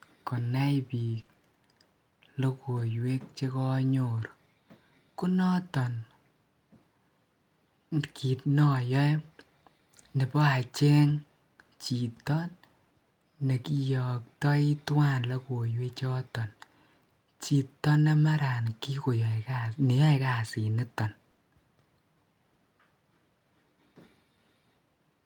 konai biik lokoiwek chekonyoru, konoton kiit noyoe nebo acheng chito nekiyoktoi twaan lokoiwek choton, chito nemaran kikoyoe neyoe kasiniton.